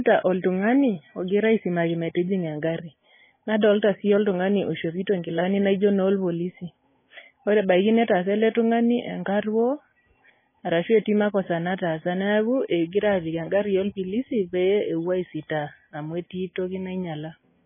oltung'ani, ogirai aisimaki metijing'a engari. Nadolita sii oltung'ani oishopito inkilani naijo inoolpolosi, ore ebaiki neyaasa ele tung'ani enkaruo, arashu etii emakosa nataasa, neaku egira apik engari olpulisi pee ewuoi aisitaa amu etii entoki nainyala.